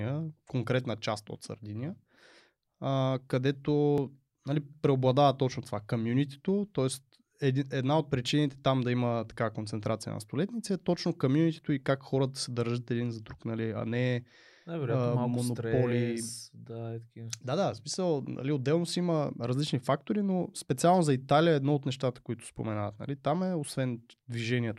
конкретна част от Сардиния, а, където нали, преобладава точно това, комьюнитито, т.е. една от причините там да има така концентрация на столетници е точно комьюнитито и как хората се държат един за друг, нали, а не най-вероятно, а, малко монополи. Стрес, да, е такива. Да, да, в смисъл, нали, отделно си има различни фактори, но специално за Италия е едно от нещата, които споменават. Нали, там е, освен движението